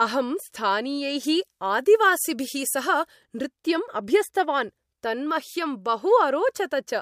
अहं स्थानीयैः आदिवासिभिः सह नृत्यं अभ्यस्तवान्, तन्मह्यं बहु अरोचत च।